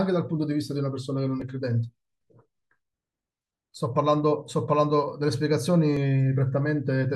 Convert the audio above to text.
dal punto di vista di una persona che non è credente. Sto parlando, sto parlando delle spiegazioni prettamente